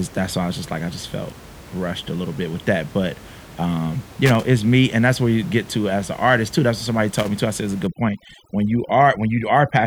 that's why I was just like I just felt rushed a little bit with that. But um, you know, it's me, and that's where you get to as an artist too. That's what somebody told me too. I said it's a good point. When you are when you are